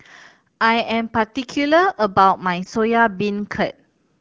I am particular about my Soya Beancurd